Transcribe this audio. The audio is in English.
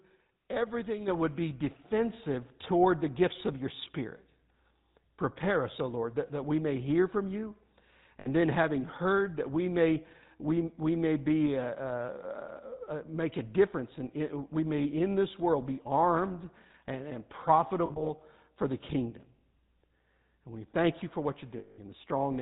everything that would be defensive toward the gifts of your Spirit. Prepare us, O oh Lord, that, that we may hear from you, and then having heard, that we may, we, we may be uh, uh, uh, make a difference. And it, we may in this world be armed and, and profitable for the kingdom. And we thank you for what you're doing in the strong